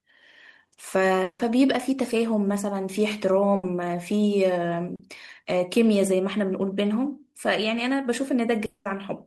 ف... فبيبقى في تفاهم مثلا في احترام في آم، آه، كيمياء زي ما احنا بنقول بينهم فيعني أنا بشوف إن ده الجواز عن حب